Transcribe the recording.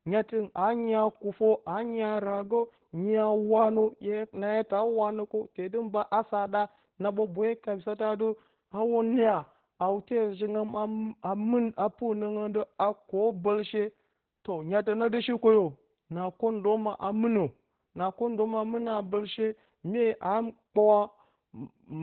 nyatɨngɨn aa nyaa kufə, aa nyaa raagə nyaa waanə, na hye ta waanə kaw, hye te dɨ mba asə a ɗaa, na bə boyu ka satə adɨ, aa hwun niya haute ji ngəm a piirə də, a kwo ɓəllshe tə, nyatə ne dɨ shi kam kwoyo, na kwondo maa a mɨnə haa bəlshe, mye aa mɨnə, a kpaawa